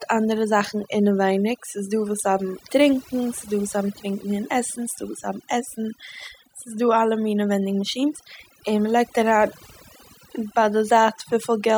אנדערע זאכן אינעווייניג, ס'איז דא וואס האבן טרונקן, ס'איז דא וואס האבן טרונקן און עסן, ס'איז דא וואס האבן עסן, ס'איז דא אלע מינע ווענדינג מאשינס, און מ'לייגט אריין ביי די זייט וויפיל